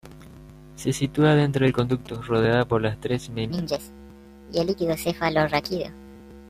Se sitúa dentro del conducto rodeada por las tres meninges y el líquido cefalorraquídeo.